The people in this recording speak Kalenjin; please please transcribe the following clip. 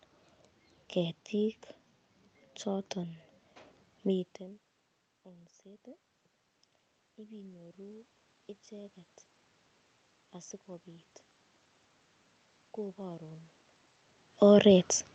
ketik choton miten osnet ibe inyoru icheget asikobit koborun oret